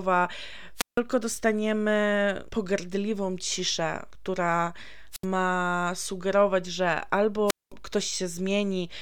tylko dostaniemy pogardliwą ciszę, która ma sugerować, że albo ktoś się zmieni,